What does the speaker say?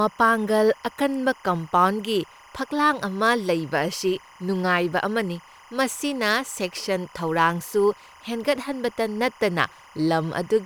ꯃꯄꯥꯡꯒꯜ ꯑꯀꯟꯕ ꯀꯝꯄꯥꯎꯟꯒꯤ ꯐꯛꯂꯥꯡ ꯑꯃ ꯂꯩꯕ ꯑꯁꯤ ꯅꯨꯡꯉꯥꯏꯕ ꯑꯃꯅꯤ ꯃꯁꯤꯅ ꯁꯦꯛꯁꯟ ꯊꯧꯔꯥꯡꯁꯨ ꯍꯦꯟꯒꯠꯍꯟꯕꯇ ꯅꯠꯇꯅ ꯂꯝ ꯑꯗꯨꯒꯤ